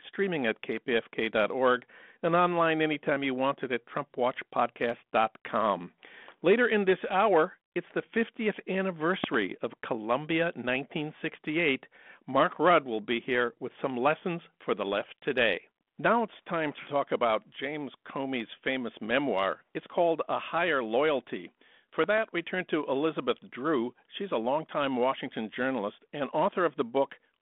streaming at kpfk.org, and online anytime you want it at trumpwatchpodcast.com. Later in this hour, it's the 50th anniversary of Columbia 1968. Mark Rudd will be here with some lessons for the left today. Now it's time to talk about James Comey's famous memoir. It's called A Higher Loyalty. For that, we turn to Elizabeth Drew. She's a longtime Washington journalist and author of the book